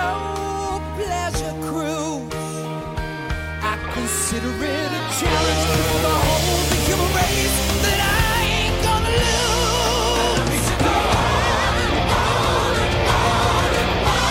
No pleasure cruise I consider it a challenge For the whole of human race That I